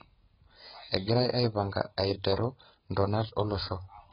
Egirae aipanga aiteru ntonat olosho.